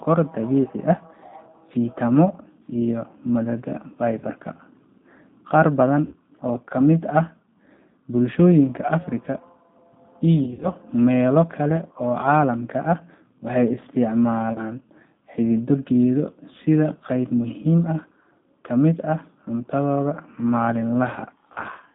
dabiici ah, fiitamiino iyo maadada fiber ka. Qaar badan oo ka mid ah bulshooyinka Afrika iyo meelo kale oo caalamka ah waxay isticmaalaan xididdo geedo sida qeyb muhiim ah oo ka mid ah cuntadooda maalinlaha ah.